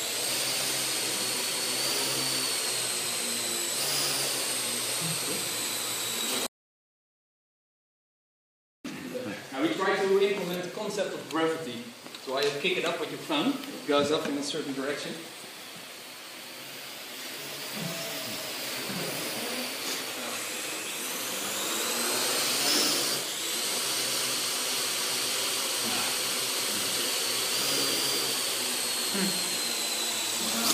we try to implement the concept of gravity. So I kick it up with your thumb, it goes up in a certain direction.